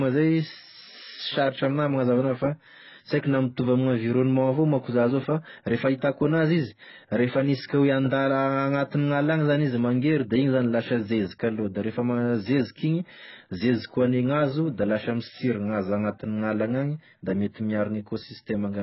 zay sarotry aminah e magnazava anazy fa sy haiko ra mitovy amign'environement avao manko za zao fa raha e fahitako enazy izy refa anisika hoe andala agnatin'ny ala agny za izy mangery da igny zany lasa zeziky aloa da refa mazeziky igny zeziky ho ane gn'hazo da lasa misiry gn'hazo agnatin'ny gn'ala agny da mety miaro ny ekôsistema